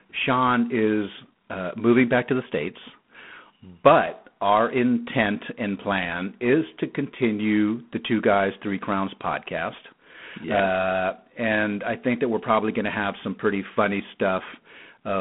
Sean is uh, moving back to the states, but our intent and plan is to continue the Two Guys Three Crowns podcast. Yes. Uh, and I think that we're probably going to have some pretty funny stuff of